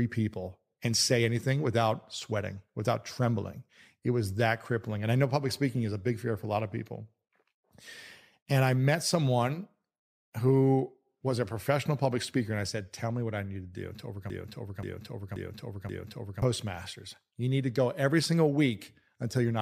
people and say anything without sweating, without trembling. It was that crippling. And I know public speaking is a big fear for a lot of people. And I met someone who was a professional public speaker, and I said, Tell me what I need to do to overcome Toastmasters. You need to go every single week until you're not